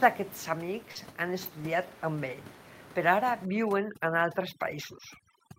d'aquests amics han estudiat amb ell, però ara viuen en altres països.